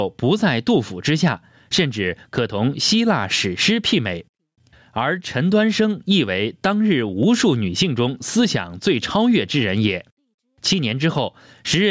不在杜甫之下，甚至可同希腊史诗媲美。而陈端生亦为当日无数女性中思想最超越之人也。七年之后，时任